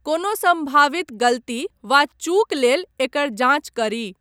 कोनो संभावित गलती वा चूक लेल एकर जाँच करी।